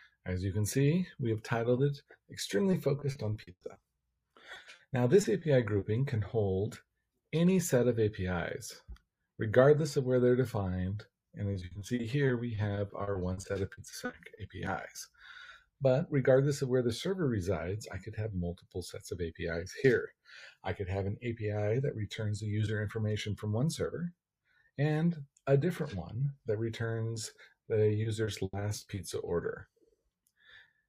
As you can see, we have titled it Extremely Focused on Pizza. Now this API grouping can hold any set of APIs, regardless of where they're defined, and as you can see here, we have our one set of Pizza Shack APIs. But regardless of where the server resides, I could have multiple sets of APIs here. I could have an API that returns the user information from one server and a different one that returns the user's last pizza order